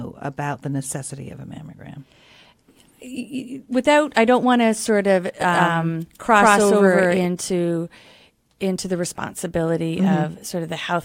about the necessity of a mammogram? Without, I don't want to sort of um, cross over into into the responsibility mm-hmm. of sort of the